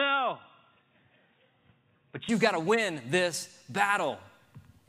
know. But you've got to win this battle.